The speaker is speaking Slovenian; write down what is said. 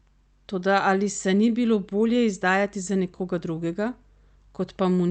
Toda ali se ni bilo bolje izdajati za nekoga drugega, kot pa mu